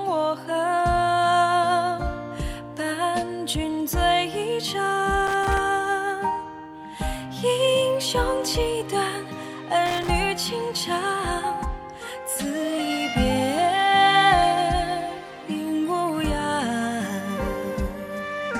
我和，伴君醉一场。英雄气短，儿女情长。